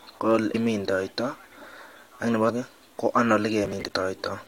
ko ole kimindoitoa ako nebo ko ano olekemindoito.